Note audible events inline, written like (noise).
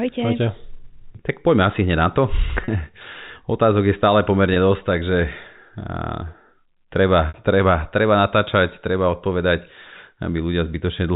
Ahojte. Ahojte. Tak poďme asi hneď na to. (laughs) Otázok je stále pomerne dosť, takže treba, treba, treba natáčať, treba odpovedať aby ľudia zbytočne